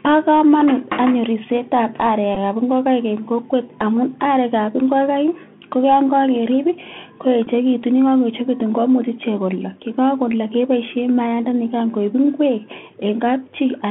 Bo kamanut anyun ripsetab arekab ingokaik eng kokwet amu arekab ingokaik ko yon kakerib koechekitu yen kakoyechitu komuch ichek kolok ye kakolok kemuch keboishe mayaindani koek ingwek eng kapchi